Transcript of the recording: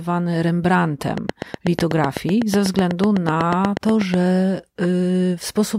nazywany Rembrandtem litografii, ze względu na to, że y, w sposób